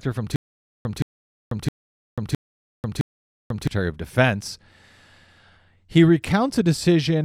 from Secretary of Defense. He recounts a decision